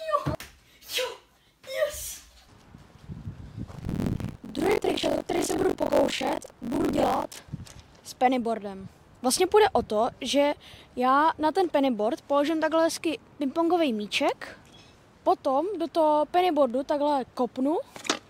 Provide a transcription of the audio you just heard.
jo, jo, yes! Druhý trickshot, o který se budu pokoušet, budu dělat s pennyboardem. Vlastně půjde o to, že já na ten pennyboard položím takhle hezky pingpongový míček, potom do toho pennyboardu takhle kopnu,